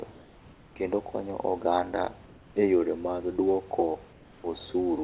kendo konyo oganda e yore mag dwoko osuru